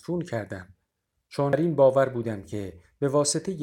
کردم چون بر این باور بودم که به واسطه